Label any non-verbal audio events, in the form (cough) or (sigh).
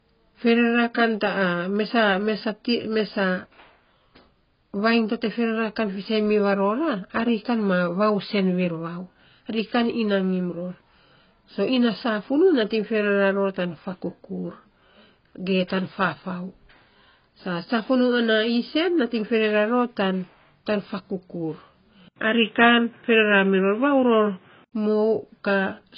ferera kan (unintelligeble) mesa mesa mesa (hesitation) mesa vainy to te ferera kan fiisen kan rami rora ari kan ma vau sen viir vau, ri kan inagim, so ina safunu ana isen nating ferera ror tan tan fakukur, ari kan ferera miror, vau ror mou, ka